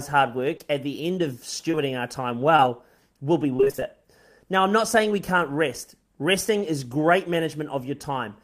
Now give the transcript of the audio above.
hard work at the end of stewarding our time well, will be worth it. Now, I'm not saying we can't rest. Resting is great management of your time.